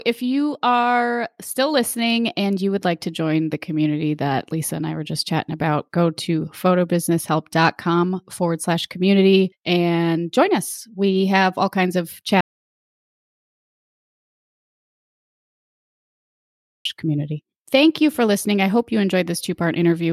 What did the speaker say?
if you are still listening and you would like to join the community that Lisa and I were just chatting about, go to photobusinesshelp.com forward slash community and join us. We have all kinds of chats community. Thank you for listening. I hope you enjoyed this two part interview